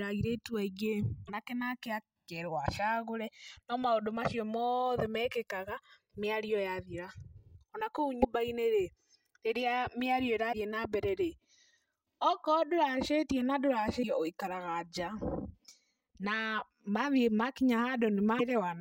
airĩtu aingĩ, mwanake nake akerwo acagũre, no maũndũ macio mothe mekĩkaga mĩario yathira. Ona kũu nyũmba-inĩ -rĩ, rĩrĩa mĩario ĩrathiĩ na mbere-rĩ, okorwo ndũracĩtie na ndũracĩirio ũikaraga nja na mathiĩ makinya handũ nĩ maerewana